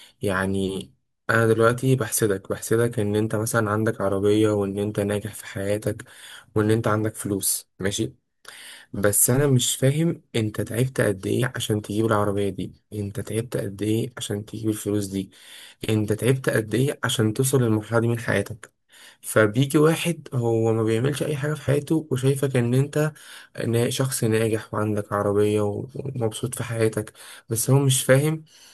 يعني انا دلوقتي بحسدك بحسدك ان انت مثلا عندك عربية وان انت ناجح في حياتك وان انت عندك فلوس ماشي بس انا مش فاهم انت تعبت قد ايه عشان تجيب العربية دي انت تعبت قد ايه عشان تجيب الفلوس دي انت تعبت قد ايه عشان توصل للمرحلة دي من حياتك فبيجي واحد هو ما بيعملش اي حاجة في حياته وشايفك ان انت نا- شخص ناجح وعندك عربية و- ومبسوط في حياتك بس هو مش فاهم